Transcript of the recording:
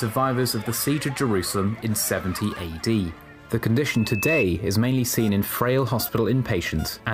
survivors of the siege of Jerusalem in 70 AD. The condition today is mainly seen in frail hospital inpatients